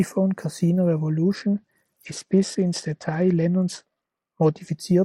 "Epiphone Casino Revolution" ist bis ins Detail Lennons modifizierter